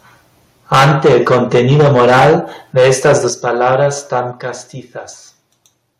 ante el contenido moral de estas dos palabras tan castizas: